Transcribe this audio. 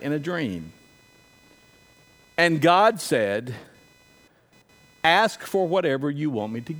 in a dream. And God said, Ask for whatever you want me to